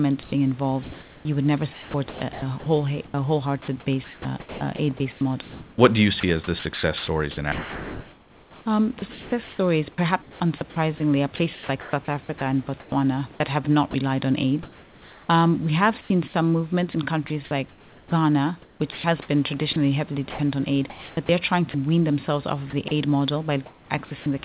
governments being involved, you would never support a, a, whole, a wholehearted based uh, aid based model. What do you see as the success stories in Africa? Um, the success stories, perhaps unsurprisingly, are places like South Africa and Botswana that have not relied on aid. Um, we have seen some movement in countries like Ghana, which has been traditionally heavily dependent on aid, but they're trying to wean themselves off of the aid model by accessing the